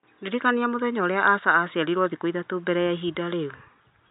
ndirikania mũthenya ũrĩa asha aciarirwo thikũ ithatũ mbere ya ihinda rĩu